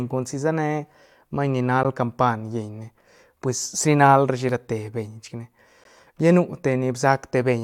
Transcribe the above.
com si sene maiñ ni nal campan llen ne pues sinal rashi rate beñ chic ne lla nu te ni bisac te beñ